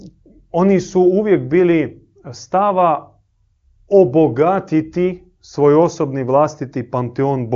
oni su uvijek bili stava obogatiti svoj osobni vlastiti panteon